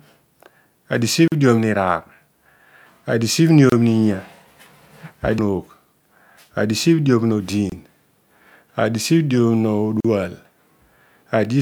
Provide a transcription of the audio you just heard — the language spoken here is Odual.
adisibh diobh nizal. adisibh diobh niraar. adisibh diobh niya. adisibh diobh noogh. adisibh diobh nodiin. adisibh diobh nodual. adisibh